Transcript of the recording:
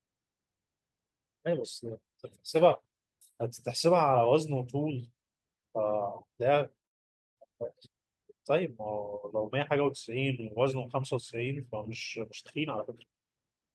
ايوه بس تحسبها هتحسبها على وزن وطول آه، ده طيب ما هو لو 100 حاجه و90 ووزنه 95 فمش مش تخين على فكره